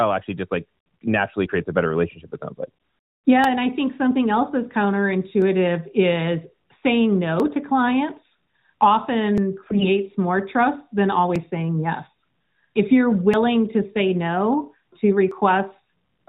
well actually just like naturally creates a better relationship, it sounds like. Yeah. And I think something else that's counterintuitive is saying no to clients often creates more trust than always saying yes. If you're willing to say no to requests,